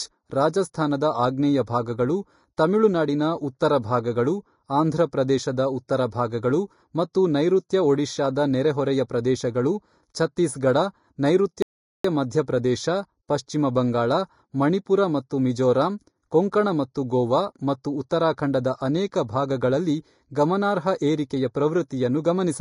ರಾಜಸ್ಥಾನದ ಆಗ್ನೇಯ ಭಾಗಗಳು, ತಮಿಳುನಾಡಿನ ಉತ್ತರ ಭಾಗಗಳು, ಆಂಧ್ರಪ್ರದೇಶದ ಉತ್ತರ ಭಾಗಗಳು ಮತ್ತು ನೈರುತ್ಯ ಒಡಿಶಾದ ನೆರೆಹೊರೆಯ ಪ್ರದೇಶಗಳು, ಛತ್ತೀಸ್ಗಢ, ನೈರುತ್ಯ ಮಧ್ಯಪ್ರದೇಶ, ಪಶ್ಚಿಮ ಬಂಗಾಳ, ಮಣಿಪುರ ಮತ್ತು ಮಿಜೋರಾಂ, ಕೊಂಕಣ ಮತ್ತು ಗೋವಾ ಮತ್ತು ಉತ್ತರಾಖಂಡದ ಅನೇಕ ಭಾಗಗಳಲ್ಲಿ ಗಮನಾರ್ಹ ಏರಿಕೆಯ ಪ್ರವೃತ್ತಿಯನ್ನು